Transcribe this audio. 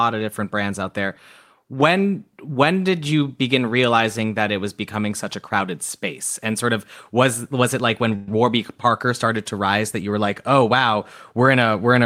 lot of different brands out there when when did you begin realizing that it was becoming such a crowded space and sort of was was it like when Warby Parker started to rise that you were like oh wow we're in a we're in a